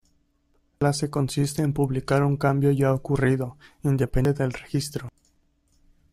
clase consiste en publicar un cambio ya ocurrido, independientemente del registro.